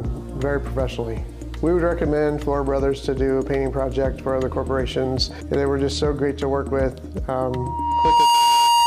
very professionally. We would recommend Flora Brothers to do a painting project for other corporations. They were just so great to work with, um, quick at their work,